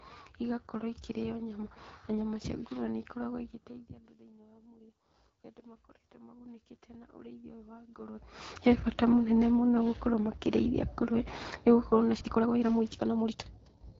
igakorwo ikĩrĩo nyama, na nyama cia ngũrwe nĩikoragwo igĩtaithia andũ thĩinĩ wa mwĩrĩ harĩa andũ makoretwo magunĩkĩte na ũrĩithia ũyũ wa ngũrwe. He bata mũnene mũno gũkorwo makĩrĩthia ngũrũwe, nĩgũkorwo ona citikoragwo wĩra mũingĩ kana mũritũ.